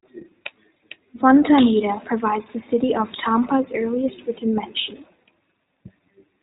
Fontaneda provides the city of Tampa's earliest written mention.